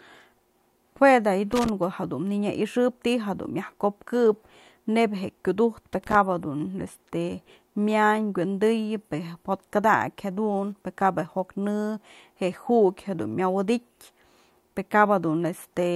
Jue da yë dun, në ko'o da jedun në nya i'ixëp ti'i jadun mya ko'op këp, nebyë je'e kyudujtë pëkap jedun este myañ kyëwyndëyë, pe jo'ot këdakyë jedun, pë kap je joknë, je'e jukyë dun myëwëdytë pë kap jedun este,